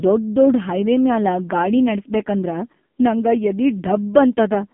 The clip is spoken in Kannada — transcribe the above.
ದೊಡ್‌ ದೊಡ್‌ ಹೈವೇ ಮ್ಯಾಲ ಗಾಡಿ ನಡಸ್ಬೇಕಂದ್ರ ನಂಗ ಯದಿ ಡಬ್‌ ಅಂತದ,